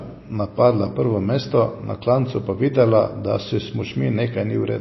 napadla prvo mesto, na klancu pa videla, da s smučmi nekaj ni v